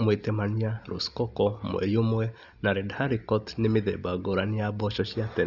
Mwĩtemania, rosecoco, mweri ũmwe na red haricot nĩ mĩthemba ngũrani ya mboco cia tene.